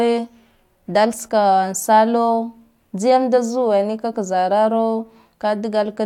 dal tska an sallo jiyam da zuwe nika ka zararo ka dgala